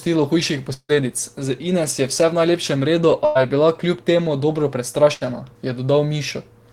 pustilo hujših posledic, z Ines je vse v najlepšem redu, a je bila kljub temu dobro prestrašena, je dodal Mišo.